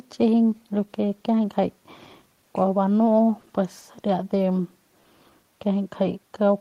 kich'ijiñ lo ke kiajai ngjai kua banu'u pues saria de kiajai jai kauk